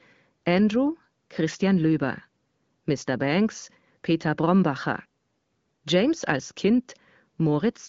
Andrew, Christian Löber. Mr. Banks, Peter Brombacher. James als Kind, Moritz